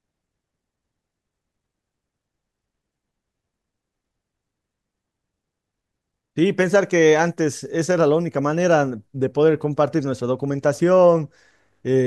Sí, pensar que antes esa era la única manera de poder compartir nuestra documentación, eh,